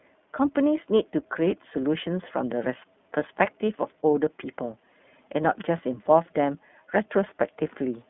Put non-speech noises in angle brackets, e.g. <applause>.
companies need to create solutions from the <unintelligible> perspective of older people and not just involve them retrospectively